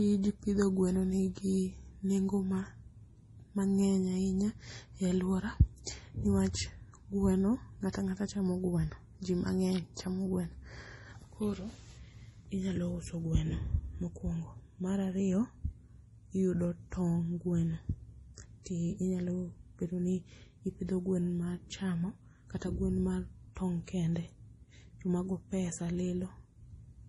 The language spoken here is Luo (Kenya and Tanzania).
pidho gweno nigi nengo mang'eny ahinya e aluora niwach gweno ng'at ang'ata chamo gweno jii mang'eny chamo gweno. Koro inyalo uso gweno mokwongo ,mar ariyo iyudo tong' gweno ti inyalo bedo ni ipidho gwen mar chamo kata gwen mar tong' kende to mago pesa lilo.